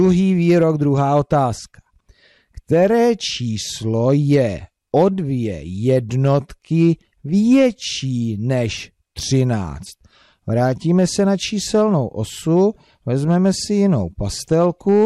Druhý výrok, druhá otázka. Které číslo je o dvě jednotky větší než 13? Vrátíme se na číselnou osu, vezmeme si jinou pastelku.